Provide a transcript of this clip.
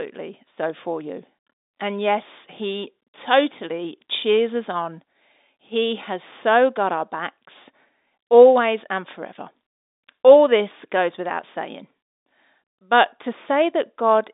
so for you. And yes, he totally cheers us on. He has so got our backs always and forever. All this goes without saying. But to say that God